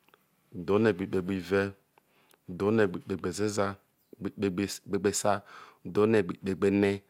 udhonegbikpegbive udhunegbikpegbezeza kpegbesa ughonegbi kpegbene